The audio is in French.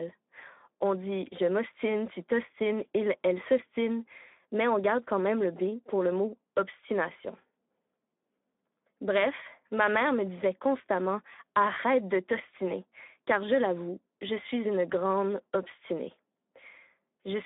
On dit je m'ostine, tu t'ostines, il, elle s'ostine, mais on garde quand même le B pour le mot obstination. Bref, ma mère me disait constamment arrête de t'ostiner, car je l'avoue, je suis une grande obstinée. Je